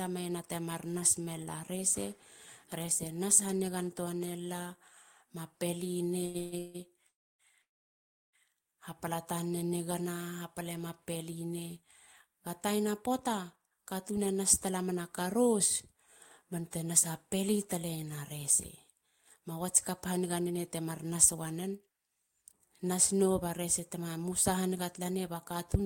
meiena te mar nas mel la rese. rese nas ha nigantua